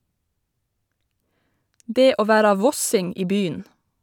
Det å vera vossing i by'n.